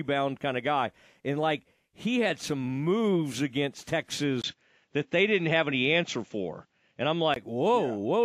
rebound kind of guy, and like he had some moves against Texas that they didn't have any answer for, and I'm like, whoa, yeah. whoa,